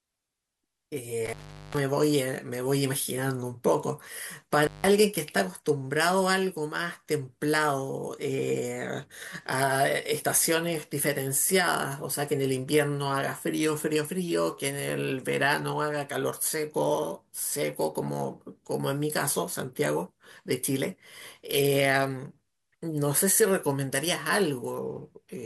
eh, me voy, eh, me voy imaginando un poco. Para alguien que está acostumbrado a algo más templado, eh, a estaciones diferenciadas, o sea, que en el invierno haga frío, frío, frío, que en el verano haga calor seco, seco, como, como en mi caso, Santiago de Chile, eh, no sé si recomendarías algo.